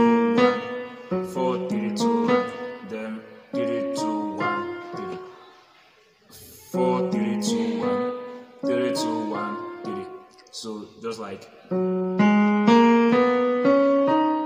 So just like.